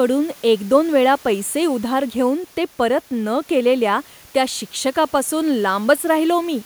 एक दोन वेळा पैसे उधार घेऊन ते परत न केलेल्या त्या शिक्षकापासून लांबच राहिलो मी.